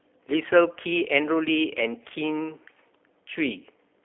Leslie Kee Andrew Lee and Kin Chui